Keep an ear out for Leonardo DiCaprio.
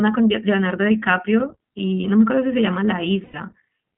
una con Di- Leonardo DiCaprio y no me acuerdo si se llama La Isla,